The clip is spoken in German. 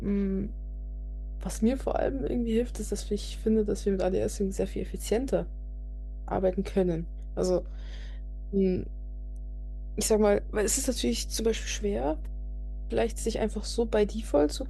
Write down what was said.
mh, was mir vor allem irgendwie hilft, ist, dass ich finde, dass wir mit A D S irgendwie sehr viel effizienter arbeiten können. Also, mh, ich sag mal, weil es ist natürlich zum Beispiel schwer, vielleicht sich einfach so bei Default zu